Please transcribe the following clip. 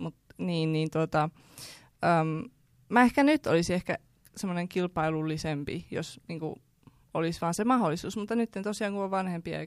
mut, niin, niin tota, äm, mä ehkä nyt olisi ehkä semmoinen kilpailullisempi, jos niin kuin, olisi vaan se mahdollisuus, mutta nyt tosiaan kun on vanhempi eikä